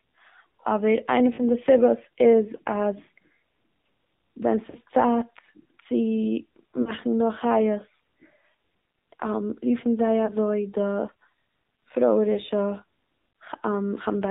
אבער איינער פון די סיבות איז אז ווען ס'איז צייט צו מאכן נאך חיות רופן זיי אזוי די פרויערישע האמבאק